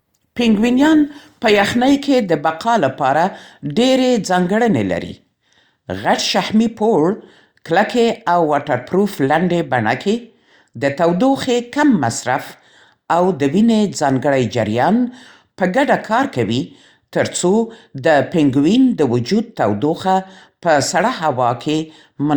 پینګوینان په یخني کې د بقا لپاره ډېرې ځانګړنې لري. غټ شحمي پوړ، کلکې او واټرپروف لنډې بڼکې، د تودوخې کم مصرف او د وینې ځانګړی جریان په ګډه کار کوي څو د پینګووین د وجود تودوخه په سړه هوا کې